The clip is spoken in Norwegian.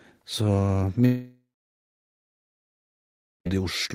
Så min bodd i Oslo